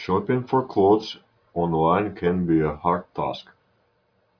Shopping for clothes online can be a hard task.